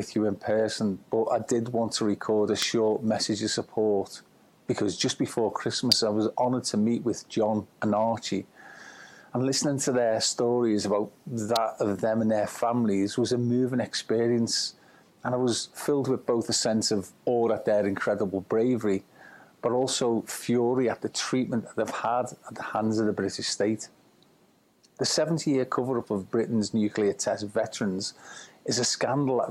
with you in person, but I did want to record a short message of support because just before Christmas I was honoured to meet with John and Archie. And listening to their stories about that of them and their families was a moving experience. And I was filled with both a sense of awe at their incredible bravery, but also fury at the treatment that they've had at the hands of the British state. The 70 year cover up of Britain's nuclear test veterans is a scandal that